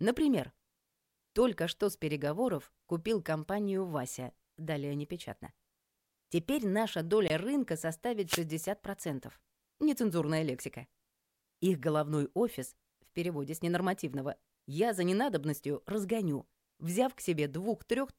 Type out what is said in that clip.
Например, «Только что с переговоров купил компанию Вася», далее непечатно. «Теперь наша доля рынка составит 60%. Нецензурная лексика. Их головной офис, в переводе с ненормативного, я за ненадобностью разгоню, взяв к себе двух трех